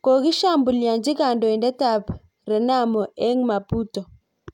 Kogishambulianchi kandoindet ab Renamo eng Maputo